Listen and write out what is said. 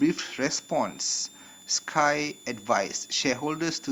brief response Sky advise shareholders to